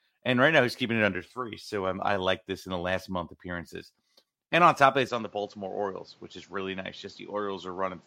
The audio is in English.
And right now he's keeping it under three. So I like this in the last month appearances. And on top of it, it's on the Baltimore Orioles, which is really nice. Just the Orioles are running